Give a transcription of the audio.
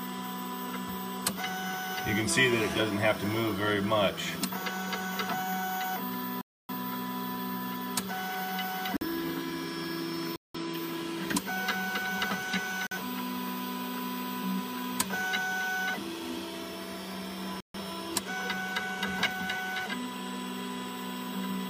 You can see that it doesn't have to move very much.